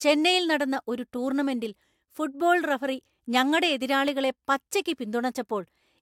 ചെന്നൈയിൽ നടന്ന ഒരു ടൂർണമെൻ്റിൽ ഫുട്ബോൾ റഫറി ഞങ്ങടെ എതിരാളികളെ പച്ചയ്ക്ക് പിന്തുണച്ചപ്പോൾ